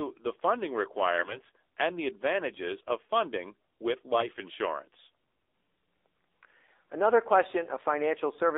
the funding requirements and the advantages of funding with life insurance. Another question a financial services